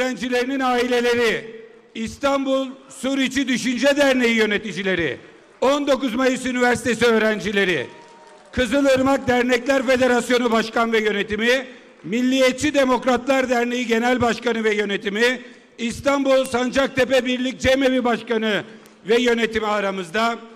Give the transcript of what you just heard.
öğrencilerinin aileleri, İstanbul Suriçi Düşünce Derneği yöneticileri, 19 Mayıs Üniversitesi öğrencileri, Kızılırmak Dernekler Federasyonu Başkan ve Yönetimi, Milliyetçi Demokratlar Derneği Genel Başkanı ve Yönetimi, İstanbul Sancaktepe Birlik Cemevi Başkanı ve yönetimi aramızda.